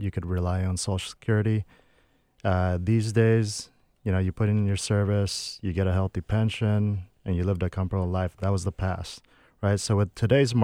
You could rely on Social Security. Uh, these days, you know, you put in your service, you get a healthy pension, and you lived a comfortable life. That was the past, right? So with today's